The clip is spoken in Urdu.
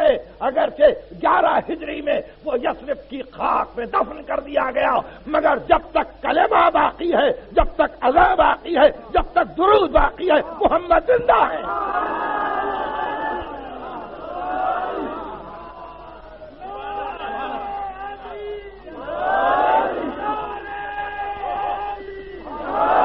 ہے اگرچہ گیارہ ہجری میں وہ یسرف کی خاک میں دفن کر دیا گیا مگر جب تک کلمہ باقی ہے جب تک عذا باقی ہے جب تک درود باقی ہے محمد زندہ ہے آہ